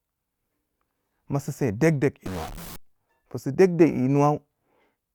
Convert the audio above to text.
ma sosai jegdeg yinuwa fisu degdeg yi nwau